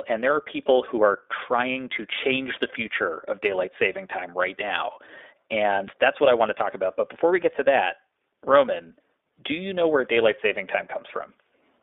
and there are people who are trying to change the future of daylight saving time right now. And that's what I want to talk about. But before we get to that, Roman, do you know where daylight saving time comes from?